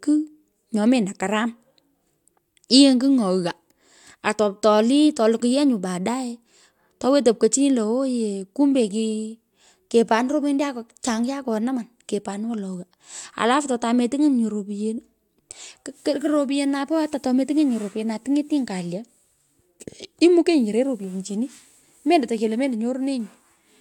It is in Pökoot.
kigh nyo mendo karam yianyi kigh nyo ghaa, atolukwu yee nyuu baadaye towetei pkochiny lo oye kumbe ki kepanin ropyenichai cha chung cha karaman kepanin wolo ghaa. Alafu ata metiny’enyinye ropyen ku ropyen napoo ata tometiny’enyinye a tiny’etinyi. Kalya imukeny yore ropyenichini, mendo tekeolo nyoronenyi,